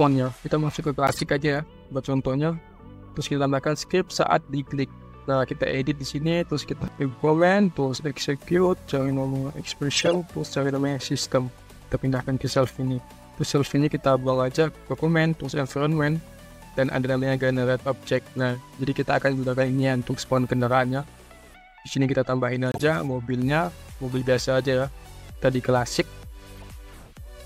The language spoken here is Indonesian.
spawn ya kita masuk ke klasik aja ya buat contohnya terus kita tambahkan script saat diklik nah kita edit di sini terus kita implement terus execute cari nomor expression terus cari namanya system kita pindahkan ke self ini terus self ini kita buang aja comment, terus environment dan ada namanya generate object. Nah, jadi kita akan gunakan ini ya untuk spawn kendaraannya. Di sini kita tambahin aja mobilnya, mobil biasa aja ya. Tadi klasik.